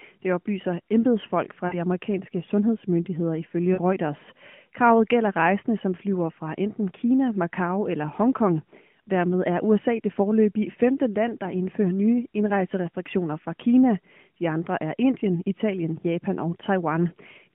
Det oplyser embedsfolk fra de amerikanske sundhedsmyndigheder ifølge Reuters. Kravet gælder rejsende, som flyver fra enten Kina, Macau eller Hongkong. Dermed er USA det forløbige femte land, der indfører nye indrejserestriktioner fra Kina. De andre er Indien, Italien, Japan og Taiwan.